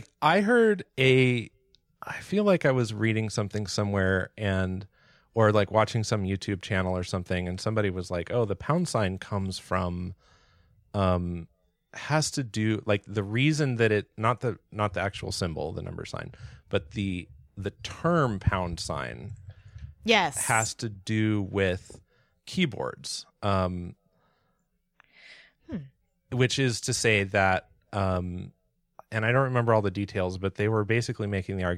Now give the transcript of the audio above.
I heard a. I feel like I was reading something somewhere and or like watching some YouTube channel or something, and somebody was like, "Oh, the pound sign comes from, um, has to do like the reason that it not the not the actual symbol, the number sign, but the the term pound sign, yes, has to do with keyboards, um, hmm. which is to say that um, and I don't remember all the details, but they were basically making the